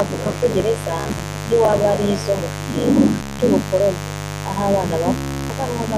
avuga ko gereza z’iwabo ari izo mu gihe cy’ubukoloni aho abana bafunganwa